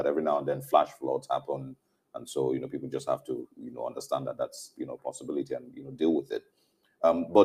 every now and then flash floods happen. And so, you know, people just have to, you know, understand that that's, you know, a possibility and, you know, deal with it. but